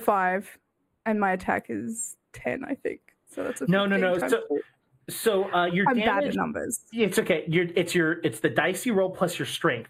five, and my attack is ten, I think. So that's a no, no, no. So, so uh, your I'm damage, bad at numbers. It's okay. You're, it's your it's the dice you roll plus your strength.